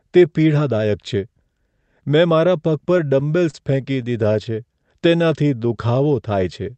તે પીડાદાયક છે. મેં મારા પગ પર ડમ્બેલ્સ ફેંકી દીધા છે, તેનાથી દુખાવો થાય છે.